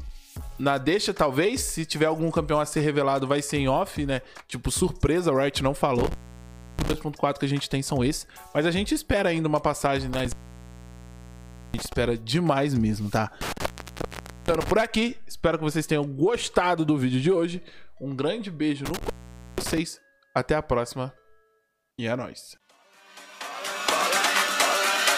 na deixa, talvez, se tiver algum campeão a ser revelado, vai ser em off, né? Tipo, surpresa, o Riot não falou. 2.4 que a gente tem são esses. Mas a gente espera ainda uma passagem espera demais mesmo, tá? por aqui. Espero que vocês tenham gostado do vídeo de hoje. Um grande beijo vocês. Até a próxima. E é nóis.